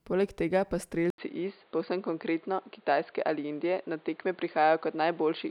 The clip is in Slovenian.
Poleg tega pa strelci iz, povsem konkretno, Kitajske ali Indije na tekme prihajajo kot najboljši